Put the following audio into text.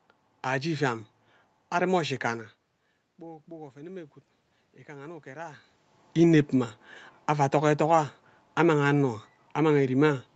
aje iviam are oshigana kpor kpok oven mme gwud igaha nne uget ineb mma ava aduk ethok ethok amang anno amarmg erima